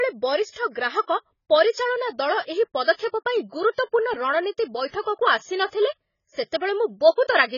ବରିଷ୍ଠ ଗ୍ରାହକ ପରିଚାଳନା ଦଳ ଏହି ପଦକ୍ଷେପ ପାଇଁ ଗୁରୁତ୍ୱପୂର୍ଣ୍ଣ ରଣନୀତି ବୈଠକକୁ ଆସିନଥିଲେ, ସେତେବେଳେ ମୁଁ ବହୁତ